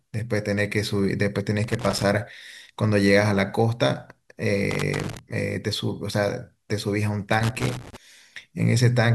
después tenés que subir, después tenés que pasar cuando llegas a la costa, eh, eh, te sub- o sea, te subís a un tanque. En ese tanque